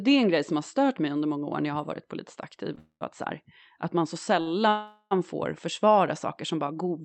det är en grej som har stört mig under många år när jag har varit politiskt aktiv, att, så här, att man så sällan får försvara saker som bara goda